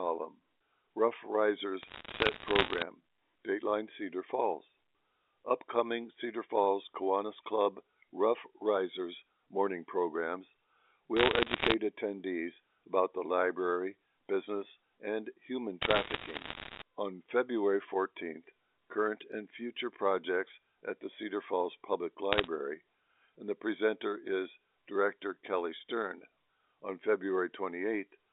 column Rough Risers Set Program, Dateline Cedar Falls. Upcoming Cedar Falls Kiwanis Club Rough Risers morning programs will educate attendees about the library business, and human trafficking. On February 14th, current and future projects at the Cedar Falls Public Library, and the presenter is director Kelly Stern. On February 28th,